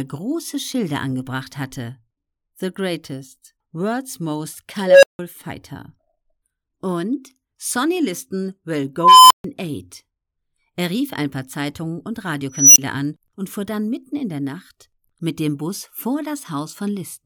große Schilder angebracht hatte. The Greatest, World's Most Colorful Fighter. Und Sonny Listen will go in eight. Er rief ein paar Zeitungen und Radiokanäle an und fuhr dann mitten in der Nacht mit dem Bus vor das Haus von Listen.